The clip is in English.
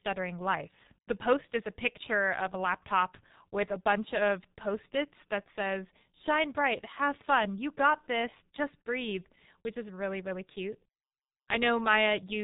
Stuttering Life. The post is a picture of a laptop with a bunch of post its that says, Shine bright, have fun, you got this, just breathe, which is really, really cute. I know, Maya,